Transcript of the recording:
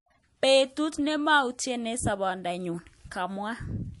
Petut nemautien eng sabondonyun ."kamwa.